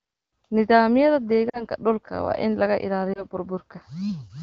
Nidaamyada deegaanka dhulka waa in laga ilaaliyo burburka.